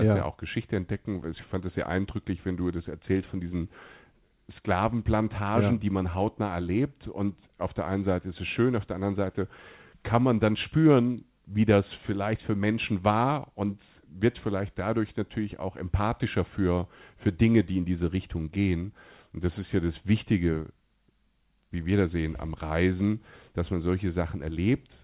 heißt ja. ja auch Geschichte entdecken. Ich fand das sehr eindrücklich, wenn du das erzählt von diesen Sklavenplantagen, ja. die man hautnah erlebt. Und auf der einen Seite ist es schön, auf der anderen Seite kann man dann spüren, wie das vielleicht für Menschen war und wird vielleicht dadurch natürlich auch empathischer für, für Dinge, die in diese Richtung gehen. Und das ist ja das Wichtige, wie wir da sehen, am Reisen, dass man solche Sachen erlebt